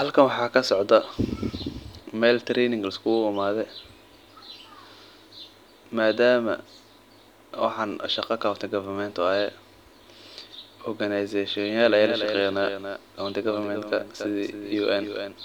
Halkan waxaa kasocdaa meel tababar liskugu imaade madama shaqa aay tahay dada ayaa lashaqeeya waxeey u